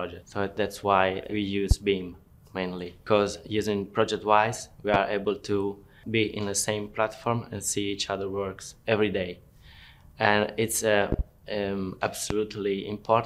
project. So that's why we use BIM mainly, because using ProjectWise, we are able to be in the same platform and see each other works every day. And it's uh, um, absolutely important